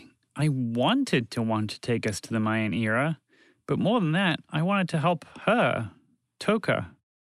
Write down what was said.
I wanted to want to take us to the Mayan era, but more than that, I wanted to help her, Toka.